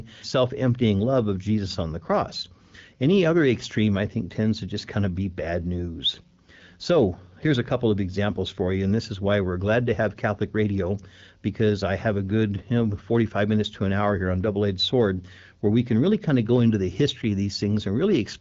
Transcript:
self emptying love of Jesus on the cross. Any other extreme, I think, tends to just kind of be bad news. So, here's a couple of examples for you, and this is why we're glad to have Catholic radio because I have a good you know, 45 minutes to an hour here on Double Edged Sword where we can really kind of go into the history of these things and really explain